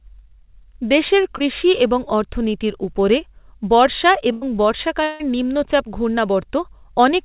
দেশের কৃষি এবং অর্থনীতির উপরে বর্ষা এবং বর্ষাকালের নিম্নচাপ ঘূর্ণাবর্ত অনেক